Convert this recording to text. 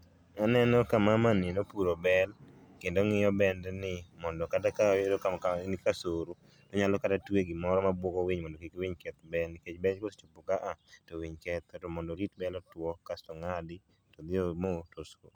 aneno ka mama ni opuro bel kendo ong'iyo bendni mondo kata ka oneno ka nigi kasoro to onyalo kata twe gimoro mabuogo winy mondo kik winy keth bel nikech bel ka osechopo ka to winy ketho to mondo orit bel otuo kasto ong'adi to odhi omoo to oswagi